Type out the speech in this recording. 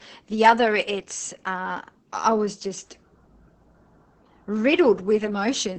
the other, it's uh, I was just riddled with emotions